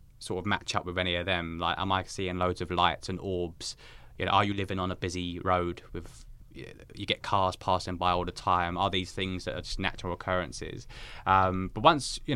sort of match up with any of them? Like, am I seeing loads of lights and orbs? You know, are you living on a busy road with you get cars passing by all the time are these things that are just natural occurrences um, but once you